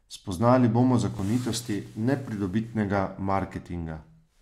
Spoznali bomo zakonitosti nepridobitnega marketinga.